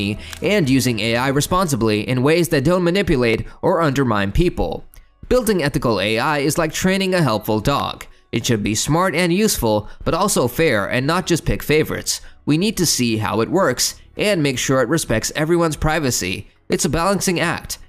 and using AI responsibly in ways that don't manipulate or undermine people. Building ethical AI is like training a helpful dog. It should be smart and useful, but also fair and not just pick favorites. We need to see how it works and make sure it respects everyone's privacy. It's a balancing act,